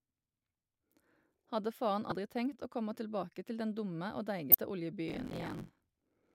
Hadde faen aldri tenkt å komma tilbake til den dumme og deigete oljebyen igjen.